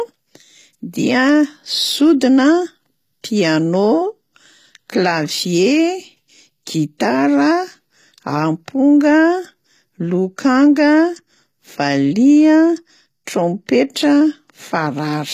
dia: sodina, piano, klavie, gitara, amponga, lokanga, valiha, trompetra, farara.